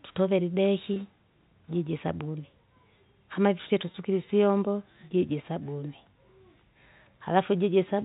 tutovera ideki, jiji sabuni, kama ivi tutie tusukire isyombo, najiji sabuni halafu ijiji sabuni